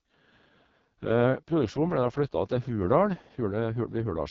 Produksjonen ble da flytta til Hurdal, hule hul ved Hurdalssjøen.